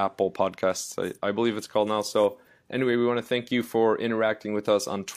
Apple Podcasts, I, I believe it's called now. So anyway, we want to thank you for interacting with us on